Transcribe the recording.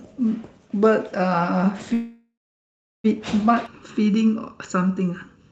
bird uh feed bird feeding something ah bird uh